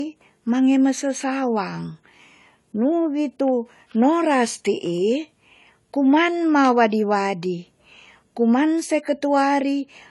mange me sesawang nu witu noras tii kuman ma wadi wadi. kuman se ketuari